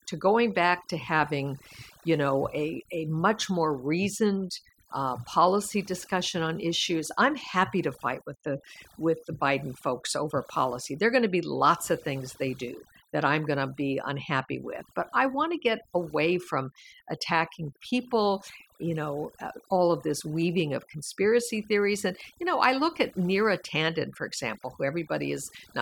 to going back to having, you know, a, a much more reasoned uh, policy discussion on issues. I'm happy to fight with the with the Biden folks over policy. There are going to be lots of things they do that I'm going to be unhappy with, but I want to get away from attacking people. You know, uh, all of this weaving of conspiracy theories. And, you know, I look at Neera Tanden, for example, who everybody is, not